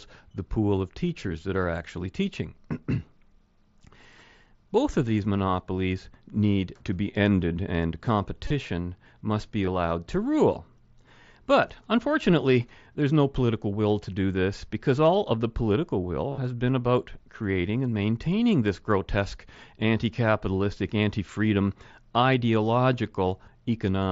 the pool of teachers that are actually teaching. Both of these monopolies need to be ended, and competition must be allowed to rule. But unfortunately, there's no political will to do this because all of the political will has been about creating and maintaining this grotesque anti capitalistic, anti freedom, ideological economic